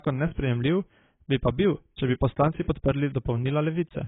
zakon nesprejemljiv, bi pa bil, če bi poslanci podprli dopolnila Levice.